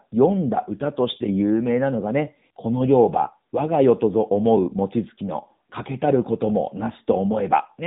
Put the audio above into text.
読んだ歌として有名なのがね、この世馬、我が世とぞ思う望月の、かけたることもなしと思えば、